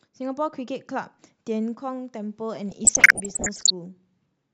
Singapore Cricket Club Tian Kong Temple and Essec Business School